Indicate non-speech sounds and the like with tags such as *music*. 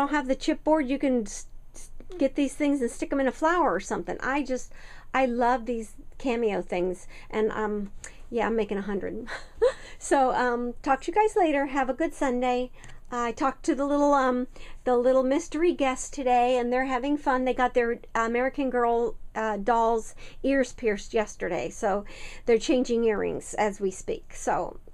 don't have the chipboard, you can get these things and stick them in a flower or something. I just, I love these cameo things. And um, yeah, I'm making a hundred. *laughs* so um, talk to you guys later. Have a good Sunday. I talked to the little um the little mystery guest today, and they're having fun. They got their American Girl uh, dolls ears pierced yesterday, so they're changing earrings as we speak. So